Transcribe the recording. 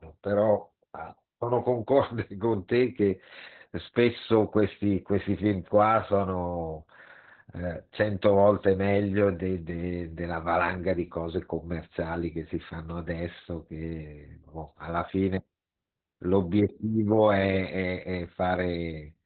però ah, sono concorde con te che spesso questi, questi film qua sono eh, cento volte meglio de- de- della valanga di cose commerciali che si fanno adesso, che boh, alla fine l'obiettivo è, è- è fare...